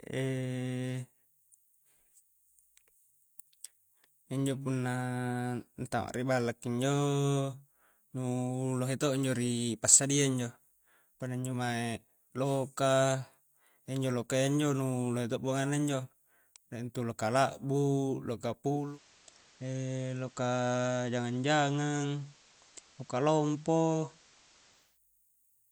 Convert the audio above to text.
injo punna antama riballa ki injo nu lohe to' injo ri passadia injo, pada injo mae loka, injo lokayya injo nu lohe to buangang na injo rie intu loka la'bu, loka pulu' loka jangang-jangang, loka lompo,